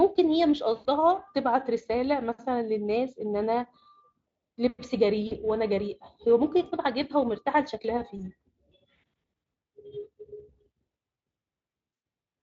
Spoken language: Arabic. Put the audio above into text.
ممكن هي مش قصدها تبعت رسالة مثلا للناس ان انا لبسي جريء وانا جريئة هو ممكن تكون عاجبها ومرتاحة لشكلها فيه